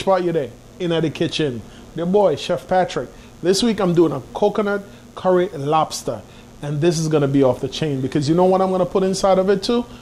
part you there in at the kitchen the boy, Chef Patrick. This week I'm doing a coconut curry lobster. And this is gonna be off the chain because you know what I'm gonna put inside of it too?